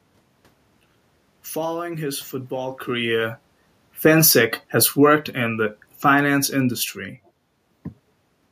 Following his football career, Fencik has worked in the finance industry.